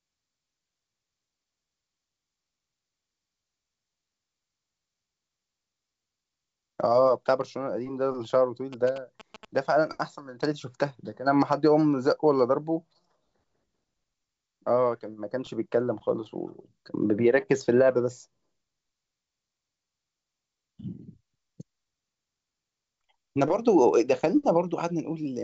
اه بتاع برشلونة القديم ده اللي شعره طويل ده ده فعلا احسن من التالت شفتها ده كان لما حد يقوم زقه ولا ضربه اه كان ما كانش بيتكلم خالص وكان بيركز في اللعب بس احنا برضو دخلنا برضو قعدنا نقول الامام